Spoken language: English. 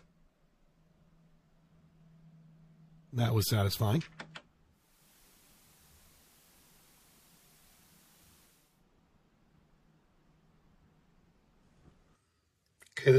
That was satisfying. Okay,